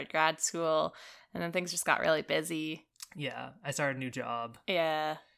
grad school and then things just got really busy. Yeah, I started a new job. Yeah.